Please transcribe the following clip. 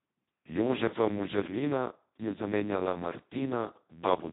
Jožefa Mužerlina je zamenjala Martina Babuder.